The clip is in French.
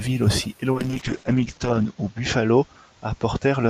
villes aussi éloignées que Hamilton ou Buffalo apportèrent leur